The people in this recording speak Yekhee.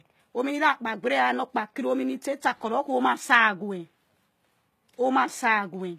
omi mi rakpa guerey eja ra̱ nor kpa kiri omi etsuko ror khi oni na̱ sawe̱h onu asaweh